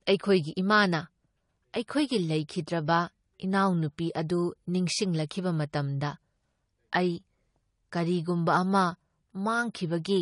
ꯑꯩꯈꯣꯏꯒꯤ ꯏꯃꯥꯅ ꯑꯩꯈꯣꯏꯒꯤ ꯂꯩꯈꯤꯗ꯭ꯔꯕ ꯏꯅꯥꯎꯅꯨꯄꯤ ꯑꯗꯨ ꯅꯤꯡꯁꯤꯡꯂꯛꯈꯤꯕ ꯃꯇꯝꯗ ꯑꯩ ꯀꯔꯤꯒꯨꯝꯕ ꯑꯃ ꯃꯥꯡꯈꯤꯕꯒꯤ